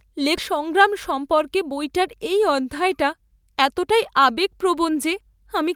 সংগ্রাম সম্পর্কে বইটার এই অধ্যায়টা এতটাই আবেগপ্রবণ যে আমি